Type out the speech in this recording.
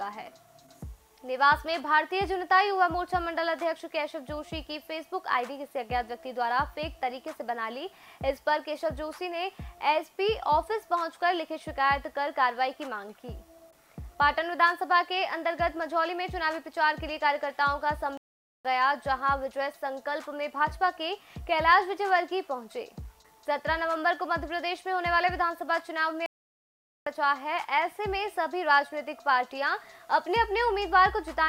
है देवास में भारतीय जनता युवा मोर्चा मंडल अध्यक्ष केशव जोशी की फेसबुक आईडी किसी अज्ञात व्यक्ति द्वारा फेक तरीके से बना ली इस पर केशव जोशी ने एसपी ऑफिस पहुंचकर लिखित शिकायत कर कार्रवाई की मांग की पाटन विधानसभा के अंतर्गत मझौली में चुनावी प्रचार के लिए कार्यकर्ताओं का सम्मेलन गया जहां विजय संकल्प में भाजपा के कैलाश विजयवर्गीय पहुंचे सत्रह नवंबर को मध्य प्रदेश में होने वाले विधानसभा चुनाव में बचा है ऐसे में सभी राजनीतिक पार्टियां अपने अपने उम्मीदवार को जिताने